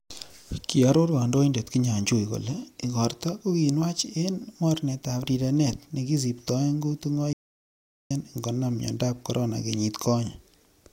Kiaror kandoindet Kinjajui kole igorto ko kinwach en mornetab rirenet nekisiptoen kutungoik, ingonam miondab corona kenyit konyee.